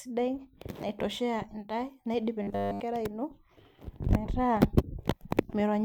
sidai naitoshaa naidip intae wenkerai ino naitaa